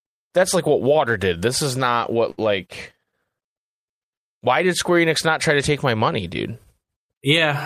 that's like what Water did. This is not what like. Why did Square Enix not try to take my money, dude? Yeah,